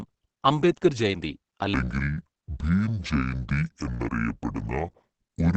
അംബേദ്കർ ജയന്തി അല്ലെങ്കിൽ ഭീം ജയന്തി എന്നറിയപ്പെടുന്ന ഒരു